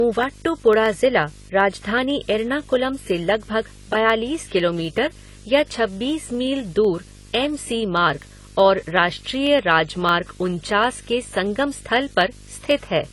मूवाट्टुपुड़ा ज़िला राजधानी एर्नाकुलम से लगभग बयालीस किलोमीटर या छब्बीस मील दूर एम सी मार्ग और राष्ट्रीय राजमार्ग उनचास के संगम स्थल पर स्थित है।